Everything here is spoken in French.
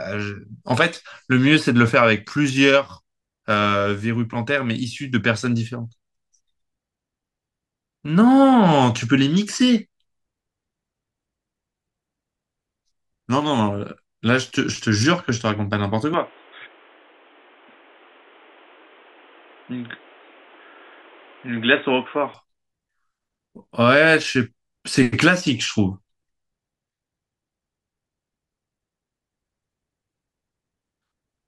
je- en fait, le mieux, c'est de le faire avec plusieurs euh, verrues plantaires, mais issues de personnes différentes. Non, tu peux les mixer. Non, non, euh, là, je te, je te jure que je te raconte pas n'importe quoi. Une, une glace au roquefort. Ouais, je sais- c'est classique, je trouve.